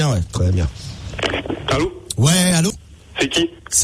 bien, ouais, très bien. Allô Ouais, allô C'est qui C'est